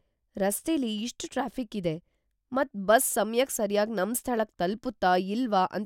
ರಸ್ತೆಲಿ ಇಷ್ಟ್ ಟ್ರಾಫಿಕ್ ಇದೆ ಮತ್ ಬಸ್ ಸಮ್ಯಕ್ ಸರ್ಯಾಗಿ ನಮ್ ಸ್ಥಳಕ್ಕೆ ತಲ್ಪುತ್ತ ಇಲ್ವಾ